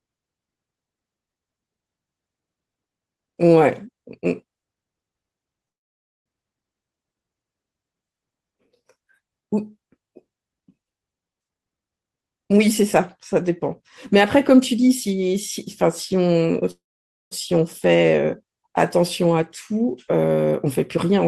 ouais. Mm. Oui, c'est ça, ça dépend. Mais après, comme tu dis, si, si, enfin, si on, si on fait euh, attention à tout, euh, on fait plus rien en